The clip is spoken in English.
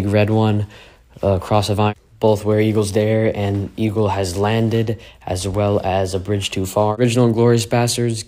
Red One, uh, Cross of Iron both where Eagles Dare and Eagle has landed, as well as A Bridge Too Far, Original Inglorious Bastards,